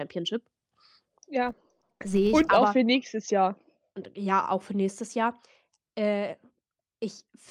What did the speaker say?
Championship. Ja. Sehe ich. Und aber, auch für nächstes Jahr. Und, ja, auch für nächstes Jahr. Äh, ich